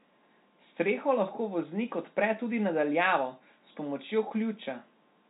Streho lahko voznik odpre tudi na daljavo, s pomočjo ključa.